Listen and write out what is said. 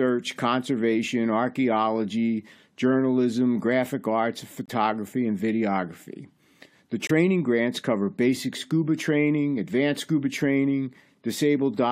research, conservation, archaeology, journalism, graphic arts, photography, and videography. The training grants cover basic scuba training, advanced scuba training, disabled